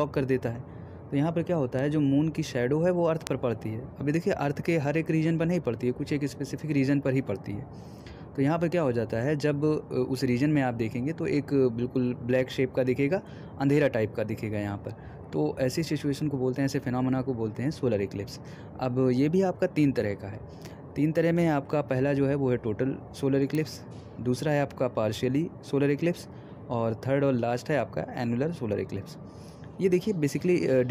कर देता है तो यहाँ पर क्या होता है जो मून की शेडो है वो अर्थ पर पड़ती है अभी देखिए अर्थ के हर एक रीजन पर नहीं पड़ती है कुछ एक स्पेसिफिक रीजन पर ही पड़ती है तो यहाँ पर क्या हो जाता है जब उस रीजन में आप देखेंगे तो एक बिल्कुल ब्लैक शेप का दिखेगा अंधेरा टाइप का दिखेगा यहाँ पर तो ऐसी सिचुएशन को बोलते हैं ऐसे फिनमोना को बोलते हैं सोलर इक्लिप्स अब ये भी आपका तीन तरह का है तीन तरह में आपका पहला जो है वो है टोटल सोलर इक्लिप्स दूसरा है आपका पार्शियली सोलर इक्लिप्स और थर्ड और लास्ट है आपका एनुलर सोलर इक्लिप्स ये देखिए बेसिकली